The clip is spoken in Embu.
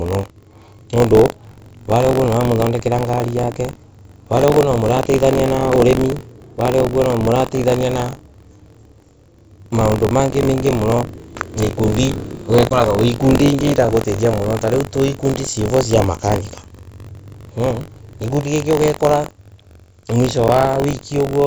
muno nondu varia uguo niuramuthondekera ngari yake, varia uguo nomuratethania na urimi, varia uguo nomuratethania na maundu mengi muno na ikundi ugekoraga wi ikundi nyingi iragutethia muno. Tariu tusi ikundi ciiro cia makanika gikundi giki ugekora mwiso wa wiki uguo